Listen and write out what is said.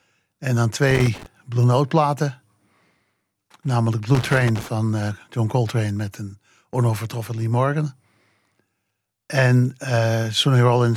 En dan twee Blue Note platen. Namelijk Blue Train van eh, John Coltrane met een onovertroffen Lee Morgan. En uh, Sonny Rollins'